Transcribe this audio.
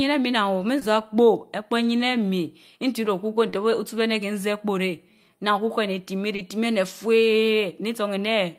iyin emi nnan oo. Min zór epoò epoò eyien emii, ntiki okuko teh weh otsu béh eneh kimin zie epo reh, naan okuko etimii, etimii eneh fuee ni itsòn enèh,